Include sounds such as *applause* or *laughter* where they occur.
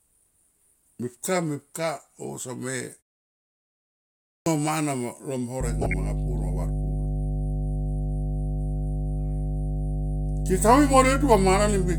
mepka, mepka o seme mo mana ma lo *hesitation* horek, mo manga pur mo var pulo, keka mui mo deltu va mana le